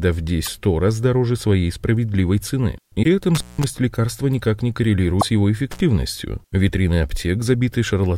в 10-100 раз дороже своей справедливой цены. И при этом стоимость лекарства никак не коррелирует с его эффективностью. Витрины аптек забиты